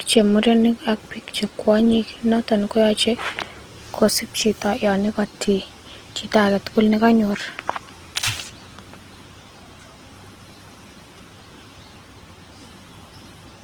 che muren ak che kwonyik, noton koyoche kosib chito yon igoti chito agetugul nekonyor.